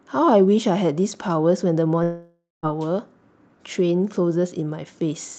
how I wish I had these powers when the morning hour train closes in my face